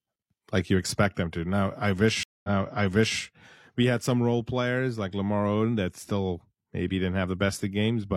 like you expect them to. Now, I wish we had some role players like Lamar Oden that still maybe didn't have the best of games, but